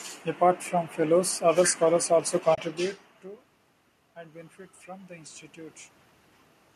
Apart from Fellows, other scholars also contribute to, and benefit from, the Institute.